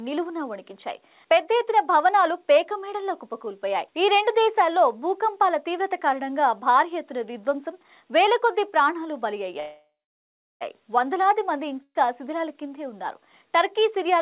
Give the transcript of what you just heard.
నిలువున వణికించాయి పెద్ద ఎత్తున భవనాలు పేకమేడల్లో కుప్పకూలిపోయాయి ఈ రెండు దేశాల్లో భూకంపాల తీవ్రత కారణంగా భారీ ఎత్తున విధ్వంసం వేల కొద్ది ప్రాణాలు బలి అయ్యాయి వందలాది మంది ఇంకా శిథిలాల కిందే ఉన్నారు టర్కీ సిరియాలో